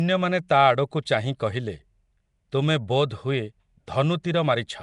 ସୈନ୍ୟମାନେ ତା' ଆଡ଼କୁ ଚାହିଁ କହିଲେ, ତୁମେ ବୋଧ୍ ହୁଏ ଧନୁତୀର ମାରିଛ